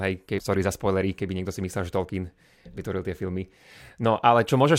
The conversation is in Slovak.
hej, ke, sorry za spoilery, keby niekto si myslel, že Tolkien vytvoril tie filmy. No ale čo môžeš